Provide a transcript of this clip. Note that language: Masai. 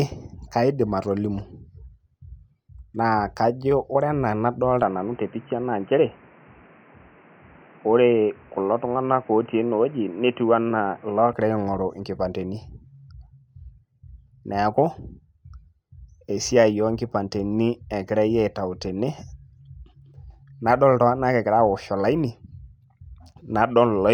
kaidim atolimu naa kajo anaa enadolita nanu te picha nchere ore kulo tunganak otii enowoji netiu anaa iloogira aingoru nkipanteni .neku esiai oonkipanteni egirai aitayu tene nadol iltunganak egira aosh olaini ,nadol